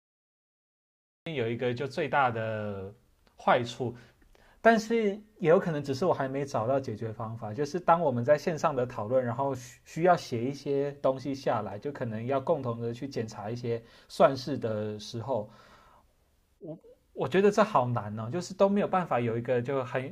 边有一个就最大的坏处，但是也有可能只是我还没找到解决方法。就是当我们在线上的讨论，然后需需要写一些东西下来，就可能要共同的去检查一些算式的时候，我觉得这好难哦，就是都没有办法有一个就很